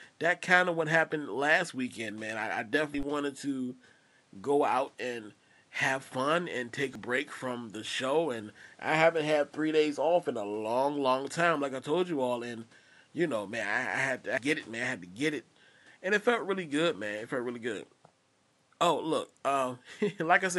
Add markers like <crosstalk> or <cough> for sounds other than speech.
that kind of what happened last weekend, man. I, I definitely wanted to go out and have fun and take break from the show. And I haven't had three days off in a long, long time, like I told you all. And you know, man, I, I had to, I get it, man. I had to get it, and it felt really good, man. It felt really good. Oh, look, uh, <laughs> like I said,